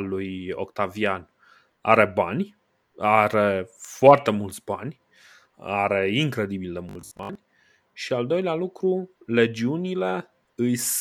lui Octavian, are bani, are foarte mulți bani, are incredibil de mulți bani și al doilea lucru, legiunile îi